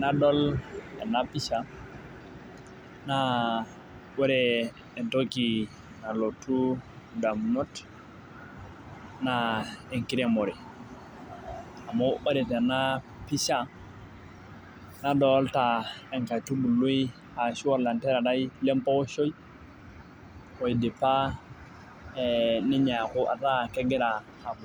tenadol ena pisha naa ore entoki nalotu damunot naa enkiremore. amu ore tena pisha nadolita enkaitubuli ashu olantererai le mpooshoi oidipa ninye aaku ataa kegira